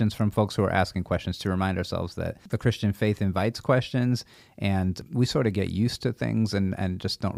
from folks who are asking questions to remind ourselves that the Christian faith invites questions and we sort of get used to things and, and just don't